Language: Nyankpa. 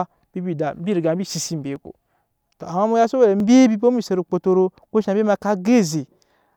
mbi rigaya mbi sisi mbe ko, amma mu ya saboda embi mbi bwoma eset okpotoro eŋke shaŋ embe ma ka go eze